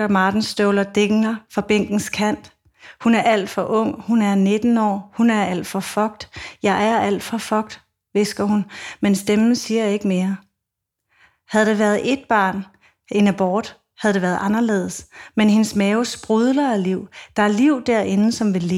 Martens støvler dingler fra bænkens kant. Hun er alt for ung, hun er 19 år, hun er alt for fucked. Jeg er alt for fucked, visker hun, men stemmen siger ikke mere. Havde det været et barn, en abort, havde det været anderledes. Men hendes mave sprudler af liv. Der er liv derinde, som vil